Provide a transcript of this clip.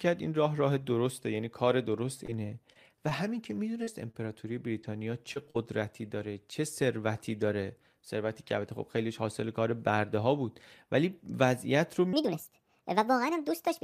میکرد این راه راه درسته یعنی کار درست اینه و همین که میدونست امپراتوری بریتانیا چه قدرتی داره چه ثروتی داره ثروتی که البته خب خیلیش حاصل کار برده ها بود ولی وضعیت رو میدونست و واقعا هم دوست داشت